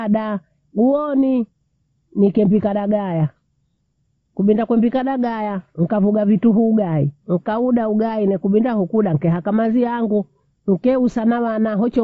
nkada, huonii nikembika dagaya. Kubenda kwembika dagaya nikavuga vituhuu hugai nikauda ugayi nekubinda hukuda nkehaka mazi angu nkehusa na wana